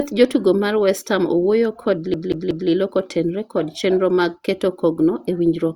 jotugo mar west ham owoyo kod Lilo kotenore kod chenro mag keto kogno e winjruok